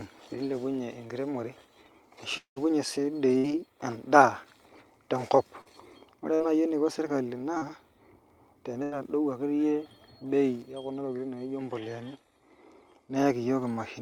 pilepunye enkiremore ashu ilepunye si dii endaa tenkop. Ore nai eniko serkali naa, tenitadau akeyie bei ekuna tokiting naijo mpoleani, neeki yiok imashinini